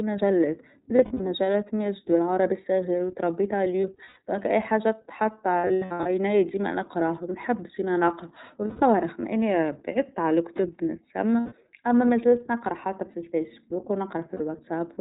المجلات، بداية مجالات ماجد والعربي الصغير وتربيت عليهم، هاك أي حاجة تتحط عليها عيني ديما نقراها ونحب ديما نقراها، وتوا رخمة إنى يا ربي بعدت عن الكتب من السامة، أما مازالت نقرا حتى في الفيسبوك ونقرا في الواتساب